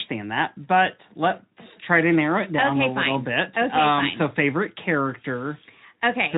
understand that, but let's try to narrow it down okay, a fine. little bit. Okay, um, fine. So, favorite character. Okay. Who